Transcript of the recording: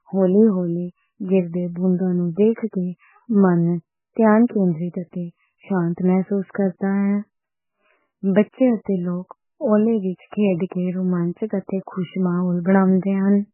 ہولی ہولی گردے بوند نوں ویکھ کے من دھیان کیندرت اتے شانت محسوس کردا ہے۔ بچے اتے لوک اولے وچ کھیڈ کے رومانچ اتے خوش ماحول ودھاؤندے ہن۔